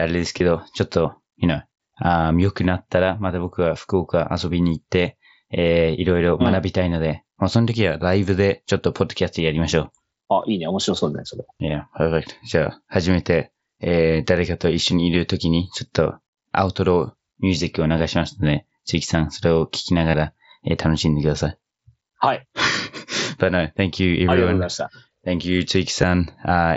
あれですけど、ちょっと、you know, あ、um, 良くなったら、また僕は福岡遊びに行って、えー、いろいろ学びたいので、うん、まあその時はライブでちょっとポッドキャストやりましょう。あ、いいね。面白そうだね、それ。いや、perfect. じゃあ、初めて、えー、誰かと一緒にいる時に、ちょっとアウトローミュージックを流しましたので、鈴木さん、それを聞きながら、えー、楽しんでください。はい。but no, thank you everyone. Thank you, Tsuki-san. Uh,